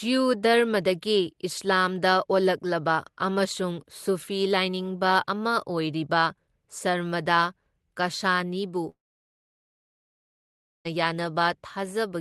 Jew ꯙꯔꯃꯗꯒꯤ ꯏꯁ꯭ꯂꯥꯝꯗ ꯑꯣꯜꯂꯛꯂꯕ ꯑꯃꯁꯨꯡ ꯁꯨꯐꯤ ꯂꯥꯏꯅꯤꯡꯕ ꯑꯃ ꯑꯣꯏꯔꯤꯕ ꯁꯔꯃꯗ ꯀꯥꯁꯥꯅꯤꯕꯨ ꯌꯥꯅꯕ ꯊꯥꯖꯕꯒꯤ